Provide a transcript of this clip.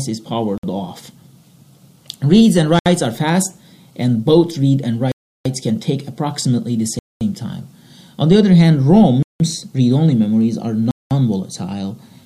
is powered off. Reads and writes are fast, and both read and writes can take approximately the same time. On the other hand, ROMs, read-only memories, are non-volatile.